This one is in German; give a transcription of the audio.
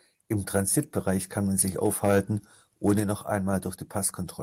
Im Transitbereich kann man sich aufhalten, ohne noch einmal durch die Passkontrolle